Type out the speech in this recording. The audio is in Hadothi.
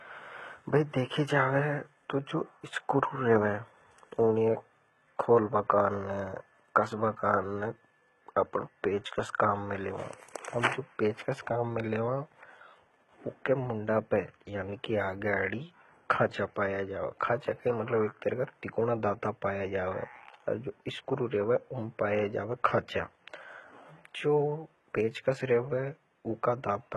भई देखें जावे तो जो स्क्रू रेवे उन्हें खोल बा काना कश बा कान अपन पेच कश काम में लेवा हम जो पेच कश काम। में लेवा एक मुंडा पैर यानि कि आगे अड्डी कह चांचा पाए जाओ हच्चा के मतलब ऐक तिको ना दाता पाए जाओगा अब। इसको रहे हैं उन पाए जावे खांचा जो पेज कस रहे हैं उनका दातान